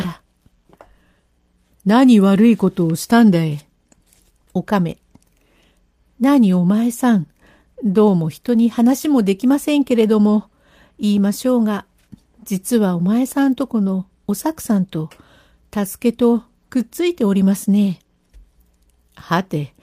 ら何悪いことをしたんだいおかめ何お前さんどうも人に話もできませんけれども言いましょうが実はお前さんとこのおさくさんと助けとくっついておりますね。はて